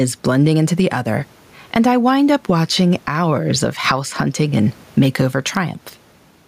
is blending into the other, and I wind up watching hours of house hunting and makeover triumph.